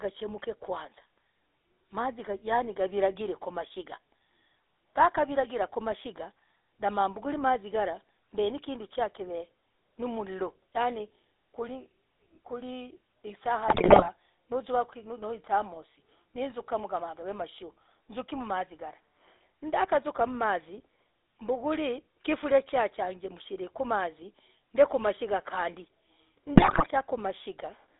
gachek kwanzaa. mazii. Yani. gavigariw. gumashiga. kakaviragirakushigaah. ndekah. vugule mazii. galah mb nanduu chaah yan isahani yahaa. nizuka gagavemashuu. zukemmazii, galah. nakazukem, mazii mbuguleh, kifuria chaah mbik